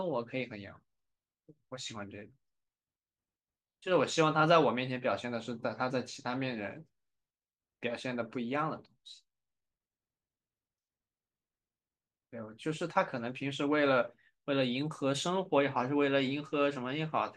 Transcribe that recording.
我可以很阳光，我喜欢这个，就是我希望他在我面前表现的是在他在其他面人表现的不一样的东西，对，就是他可能平时为了为了迎合生活也好，还是为了迎合什么也好，就